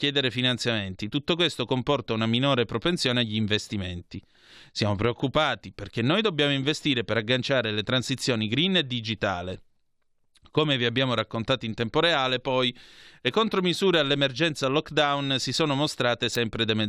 chiedere finanziamenti. Tutto questo comporta una minore propensione agli investimenti. Siamo preoccupati perché noi dobbiamo investire per agganciare le transizioni green e digitale. Come vi abbiamo raccontato in tempo reale, poi, le contromisure all'emergenza lockdown si sono mostrate sempre